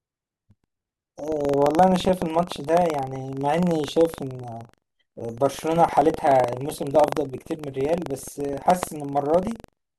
آه، والله انا شايف الماتش ده يعني مع اني شايف ان برشلونة حالتها الموسم ده افضل بكتير من ريال بس حاسس ان المرة دي